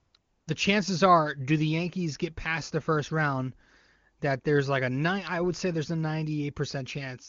The chances are, do the Yankees get past the first round? That there's like a nine, I would say there's a 98% chance